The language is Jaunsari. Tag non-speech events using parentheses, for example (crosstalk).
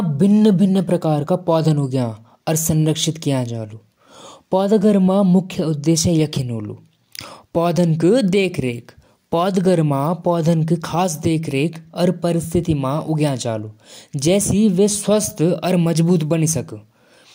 Break system, और tyre. Engine गाड़ी क पावर पैदा करदु। गियरबॉक्स गाड़ी क गति और टॉर्क बदलण म मदद करदु। चेसिस गाड़ी क ढांचा होलु। (noise) ब्रेक सिस्टम गाड़ी रोकण क लिए होलु।